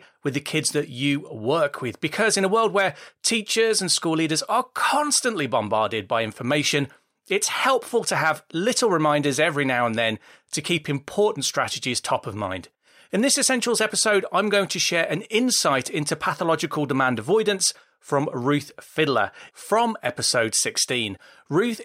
with the kids that you work with. Because in a world where teachers and school leaders are constantly bombarded by information, it's helpful to have little reminders every now and then to keep important strategies top of mind. In this Essentials episode, I'm going to share an insight into pathological demand avoidance from Ruth Fidler from episode 16. Ruth